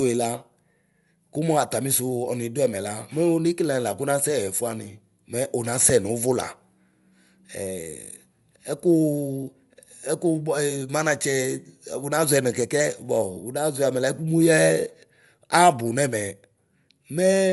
la ku muatamisu ɔniduɛ mɛ la mɛ une kele ani la kunasɛɣɛfuani. mɛ unasɛ nuvʋ la. ɛkuu ɛkubae manatsɛ unaʒɔɛ nu kɛkɛ bɔ unaʒɔɛ amɛla ɛ kumuyaɛ aabu nɛmɛ. Mɛɛ